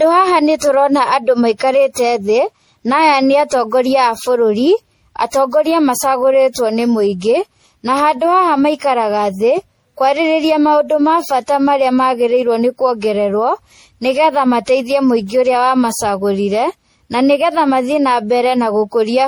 haha nĩtũrona andũ maikarĩte thĩ, na aya nĩ atongoria a bũrũri, atongoria macagũrĩtwo nĩ mũingĩ, na handũ haha maikaraga thĩ, kwarĩrĩria maũndũ ma bata marĩa magĩrĩirwo nĩ kuongererwo, nĩ getha mateithie mũingĩ ũrĩa wamacagũrire, na nĩ getha mathiĩ na mbere na gũkũria